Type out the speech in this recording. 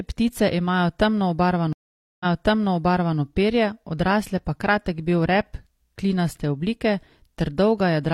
ptice imajo temno obarvano perje, odrasle pa kratek bel rep klinaste oblike ter dolga